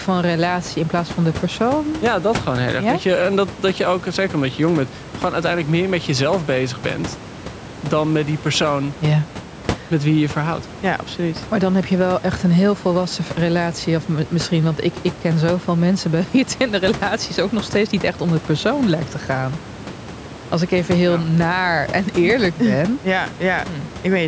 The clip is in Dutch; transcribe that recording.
van relatie in plaats van de persoon. Ja, dat gewoon heel erg. Dat je, en dat, dat je ook, zeker omdat je jong bent, gewoon uiteindelijk meer met jezelf bezig bent dan met die persoon ja. met wie je je verhoudt. Ja, absoluut. Maar dan heb je wel echt een heel volwassen relatie. Of misschien, want ik, ik ken zoveel mensen bij wie het in de relaties ook nog steeds niet echt om de persoon lijkt te gaan. Als ik even heel naar en eerlijk ben. Ja, ja, hmm. ik weet het